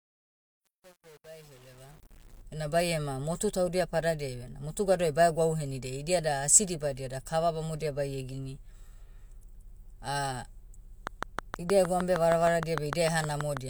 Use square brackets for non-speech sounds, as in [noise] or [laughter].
idia, gado idaudauai bae hereva. Ena baiema motu taudia padadiai bena motu gadoai bae gwau henidia idia da asi dibadia da kava bamodia baie gini. [hesitation] idia egwaum beh varavaradia beh idia eha namodiam